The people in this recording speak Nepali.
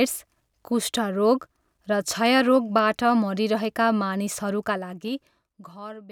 कुष्ठरोग र क्षयरोगबाट मरिरहेका मानिसहरूका लागि घर